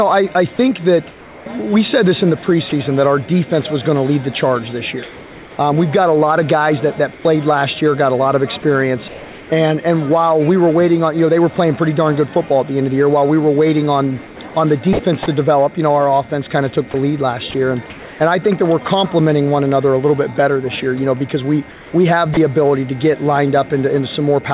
I, I think that we said this in the preseason that our defense was going to lead the charge this year. Um, we've got a lot of guys that, that played last year, got a lot of experience. And, and while we were waiting on, you know, they were playing pretty darn good football at the end of the year, while we were waiting on on the defense to develop. You know, our offense kind of took the lead last year, and, and I think that we're complementing one another a little bit better this year. You know, because we we have the ability to get lined up into, into some more